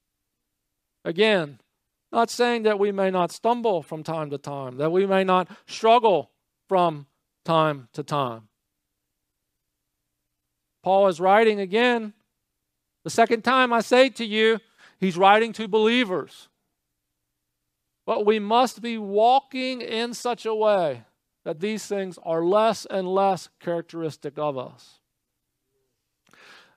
Again, not saying that we may not stumble from time to time, that we may not struggle from time to time. Paul is writing again. The second time I say to you, he's writing to believers. But we must be walking in such a way that these things are less and less characteristic of us.